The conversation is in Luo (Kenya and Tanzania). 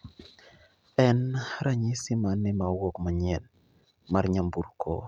En ranyisi mane ma owuok manyien mar nyamburko